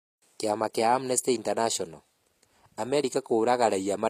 Kiama kĩa Amnesty International: Amerika kũraga raiya matarĩ na mahĩtia Somalia